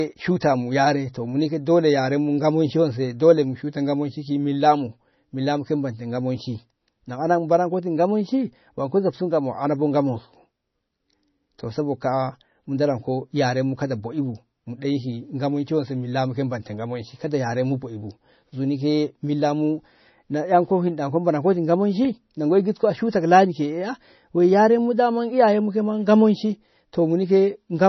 shute mu yare dole yare mu wanse dole mu shute ngamanci ki milla mu milla mu ke barte ngamanci anan mu munoti ngamanci tu Ngamo a ana bo ngaman su to sabo kaa'a mu dolonko yaren mu kada bo'i bu ɗoi ki ngamanci ke barte ngamanci kada yaremu nzuni ke milla mu na ƴanko munoti ngamanci a shutak lani ke a woi yaren iyayen mu ke ngamanci to muni ke mu